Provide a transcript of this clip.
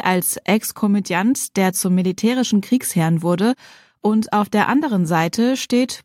als Ex-Komödiant, der zum militärischen Kriegsherrn wurde, und auf der anderen Seite steht